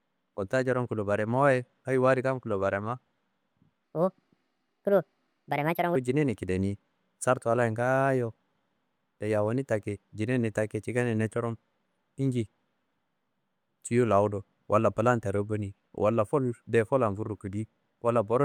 gulta coron kulo baremawaye, hayi wu adi kam kulo barema, wu kulo barema coron wu jinene kidani sardu Allaye ngaayo deyi awoni taki, jinene taki jinenena coron inci tiyo lawudu, walla bulan teruwu goni, walla ful de fullan teruwu kudi, walla burum